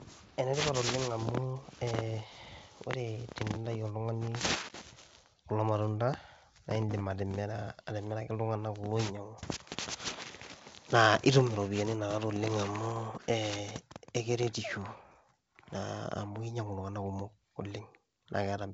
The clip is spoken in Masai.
Ene tipat oleng' amu ee ore tenintayu oltung'ani kulo matunda naa iindim atimira atimiraki iltung'anak loinyang'u naa itum iropiani inakata oleng' amu ee ekeretisho naa amu kinyang'u iltung'anak kumok oleng' naake eeta